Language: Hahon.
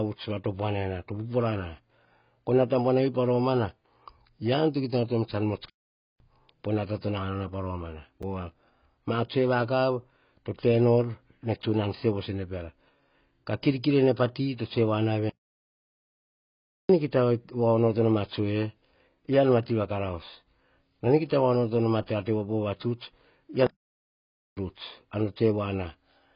tatavuts va topuanaena, to pupurana. Vei pa romana, ean to kita onoto nom tsan muts po nata to nanao noma pa romana. Pova, ma tsoe vakav, to tenor ne tsunan sevosone piara. Ka kirkir pa ti to tsoe voana veni, kita va onoto nom a tsue, ean a ti va karaus, ean to kita vaonoto nom a tate po vavatuts, ean aruts.